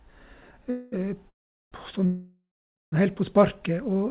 på Sånn helt på sparket, og